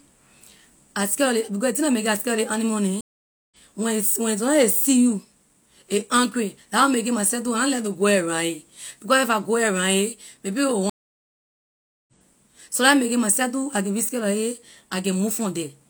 I scare lor ley because ley thing la make it I scare lor ley animal neh when a when a se- so long a see you a angry la why make it myself too I na like to go around it because if I go around a maybe a will want so la a make it myself too I can be scare lor a I can move from the